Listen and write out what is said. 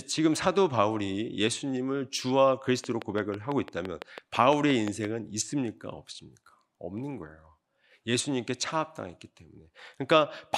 지금 사도 바울이 예수님을 주와 그리스도로 고백을 하고 있다면 바울의 인생은 있습니까? 없습니까? 없는 거예요. 예수님께 차압당했기 때문에. 그러니까